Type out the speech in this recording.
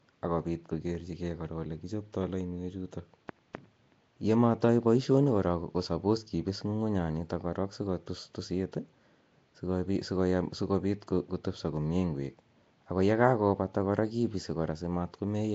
ak ole kichoptai lainwechutok. Ye matai poishoni korok ko suppose kipis ng'ung'unyanitok korok si kotustusit asikopit kotepisa komye ngwek. Ye kakopata kora kipisi asimatko meya